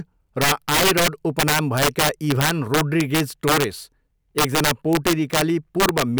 र 'I Rod' उपनाम भएका इभान रोड्रिगेज टोरेस एकजना पोर्टोरिकाली पूर्व